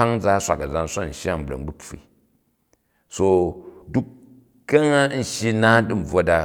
kpang za swak a̱zanson n shya n bra̱k n bu pfwui. So duk kyakg a n shyi u naat n bvwot a,